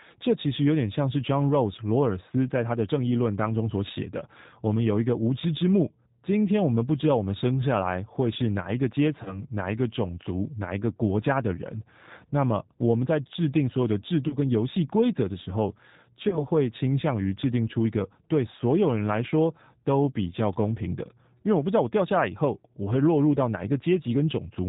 这其实有点像是 John r o s e 罗尔斯在他的《正义论》当中所写的。我们有一个无知之幕，今天我们不知道我们生下来会是哪一个阶层、哪一个种族、哪一个国家的人。那么我们在制定所有的制度跟游戏规则的时候，就会倾向于制定出一个对所有人来说都比较公平的。因为我不知道我掉下来以后我会落入到哪一个阶级跟种族